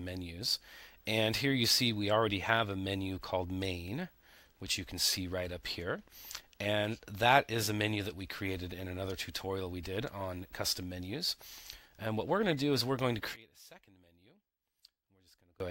menus. And here you see we already have a menu called main, which you can see right up here. And that is a menu that we created in another tutorial we did on custom menus. And what we're going to do is we're going to create a second menu. And we're just going to go